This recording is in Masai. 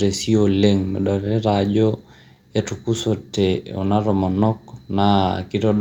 sii oleng', midolita ajo ketukusote kuna tomonok naa kitodolu